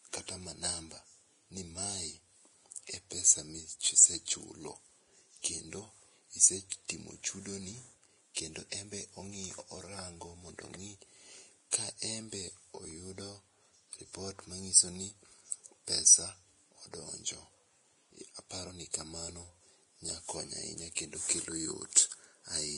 kata manamba ni mae e pesa ma isechulo ,kendo isetimo chudo ni kendo en be ong'iyo orango mondo ong'i ka oyudo lipot ma ng'iso ni pesa odonjo. Aparoni ni kamano nya konyo ahinya kendo kelo yot ahinya.